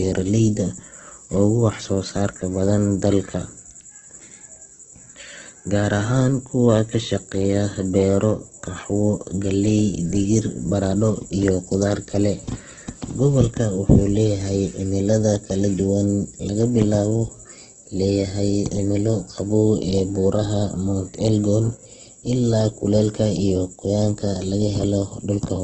beeraleyda ugu waxsoosarka badan dalka, gaar ahaan kuwa ka shaqeeya beero qaxwo, galley, digir, baradho iyo khudaar kale. Gobolka wuxuu leeyahay cimilada kala duwan, laga bilaabo cimilo qabow ee buuraha Mount Elgon ilaa kuleylka iyo qoyaanka laga helo dhulka